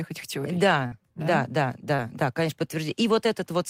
этих теорий. Да, да, да, да, да, конечно, подтверждение. И вот этот вот